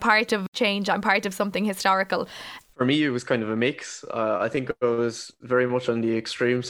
part of change, I'm part of something historical. For me, it was kind of a mix. Uh, I think I was very much on the extreme